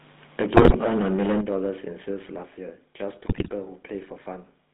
the game earned a million dollars in sales last year just to people who play for fun